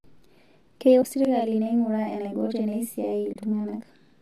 Keyieu sirkali neing'uraa enaiko teneisiai iltung'ana